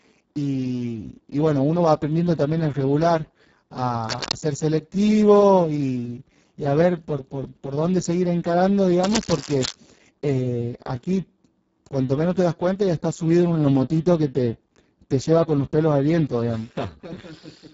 y, bueno, uno va aprendiendo también a regular, a, ser selectivo y, a ver por, por, por, dónde seguir encarando, digamos, porque eh, aquí cuanto menos te das cuenta ya estás subido en una motito que te, te lleva con los pelos al viento, digamos.